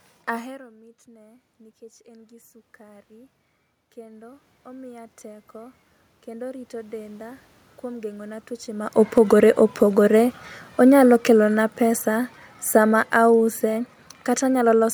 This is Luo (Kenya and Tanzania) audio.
Ahero mitne nikech en gi sukari kendo omiya teko kendo orito denda kuom geng'ona tuoche mopogore opogore. Onyalo kelo na pesa sama ause kata anyalo loso